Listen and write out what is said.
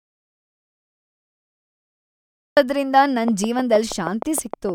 ಅದ್ರಿಂದ್ ನನ್ ಜೀವನದಲ್ ಶಾಂತಿ ಸಿಕ್ತು.